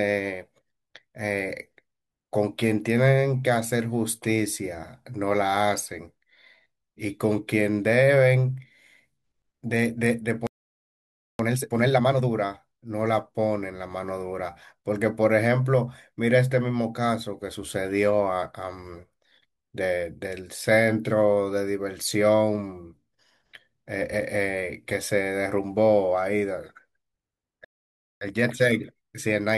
dices. eh, con quien tienen que hacer justicia, no la hacen. Y con quien deben de, de, de ponerse, poner la mano dura, no la ponen la mano dura. Porque, por ejemplo, mira este mismo caso que sucedió a- am, de- del centro de diversión eh, eh, eh, que se derrumbó ahí, de- el Jet Set, sí, el